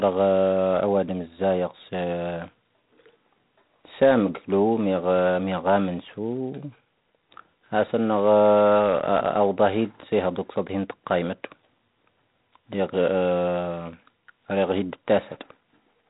ⴰⴳⴰⵔ ⴰⵡⴰⴷⵉⵎ ⵣⴰⵢⴰⵇ ⵙⴻ ⵙⴰⵎⴳⵉⵍⵓ, ⵎⵉⴰⴳ ⴰⴰⵎⴰⵏⵙⵓ. ⴰⵙⴰⵏ ⴰⴳⴰⵔ ⴰⵡⴰⴷⴰⵀⵉⴷ ⵙⴻ ⵢⴰⴷ ⵓⴽⵙⴻ ⴰⴷⵀⵉⵉⵏ ⵜⴰⵇⴰⵉⵎⵓⵜ. ⵢⴰⴳ ⴰⴳⴰⵔ ⵢⴰⴳ ⴰⴷⵀⵉⵉⵏ ⵜⴰⵙⴰ.